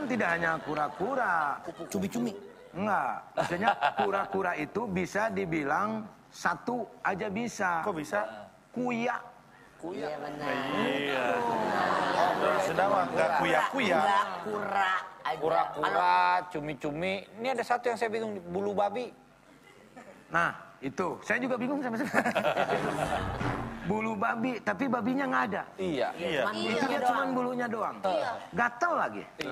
tidak hanya kura-kura. Cumi-cumi. Enggak, maksudnya kura-kura itu bisa dibilang satu aja bisa. Kok bisa? Kuya. Iya, Kuya. Iya benar. Iya. Oh, sedang enggak kuya-kuya. kura aja. Kura-kura, cumi-cumi. Ini ada satu yang saya bingung, bulu babi. Nah, itu. Saya juga bingung sama sekarang. bulu babi, tapi babinya nggak ada. Iya. iya. Itu dia cuma bulunya doang. Iya. Gatel lagi.